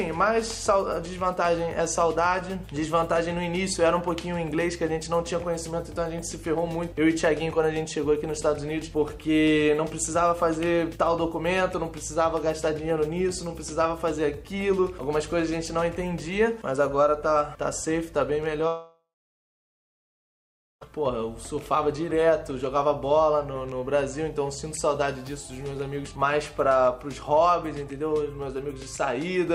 mais desvantagem é saudade. Desvantagem no início era um pouquinho inglês que a gente não tinha conhecimento, então a gente se ferrou muito. Eu e Thiaguinho quando a gente chegou aqui nos Estados Unidos, porque não precisava fazer tal documento, não precisava gastar dinheiro nisso, não precisava fazer aquilo. Algumas coisas a gente não entendia, mas agora agora tá, tá safe, tá bem melhor. Porra, eu surfava direto, jogava bola no, no Brasil, então sinto saudade disso dos meus amigos mais para pros hobbies, entendeu? Os meus amigos de saída.